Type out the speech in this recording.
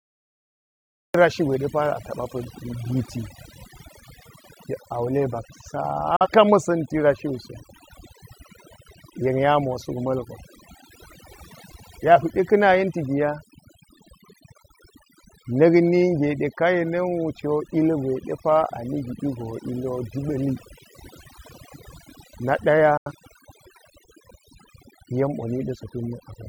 rashigwe ataɓa mbiti yek a wule bapo saka ma̱santi na rashiwu so. Yek nya mo suk ma̱lgon yek a hwitde ka̱ na yenti gi wai nak nige ɗe ka̱ ma yenti gi ya nak nige de gibi wu lli daba̱lli na dayai ilgon ni ɗa so tun na̱k a pa̱l